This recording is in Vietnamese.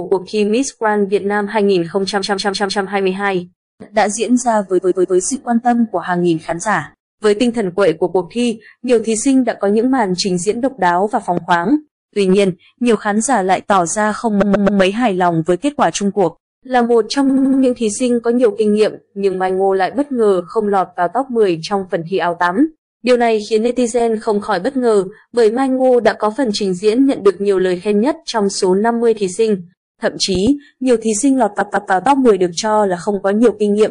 cuộc thi Miss Grand Việt Nam 2022, đã diễn ra với sự quan tâm của hàng nghìn khán giả. Với tinh thần quậy của cuộc thi, nhiều thí sinh đã có những màn trình diễn độc đáo và phóng khoáng. Tuy nhiên, nhiều khán giả lại tỏ ra không mấy hài lòng với kết quả chung cuộc. Là một trong những thí sinh có nhiều kinh nghiệm, nhưng Mai Ngô lại bất ngờ không lọt vào top 10 trong phần thi áo tắm. Điều này khiến netizen không khỏi bất ngờ, bởi Mai Ngô đã có phần trình diễn nhận được nhiều lời khen nhất trong số 50 thí sinh. Thậm chí, nhiều thí sinh lọt vào top 10 được cho là không có nhiều kinh nghiệm